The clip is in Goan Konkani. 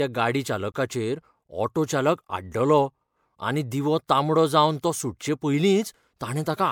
त्या गाडी चालकाचेर ऑटो चालक आड्डलो आनी दिवो तांबडो जावन तो सुटचे पयलींच ताणें ताका